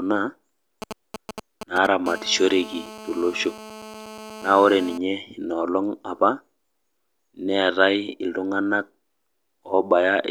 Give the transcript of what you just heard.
kuna naamatishoeki tolosho naa ore ninye inoolong apa neetae iltunganak obaya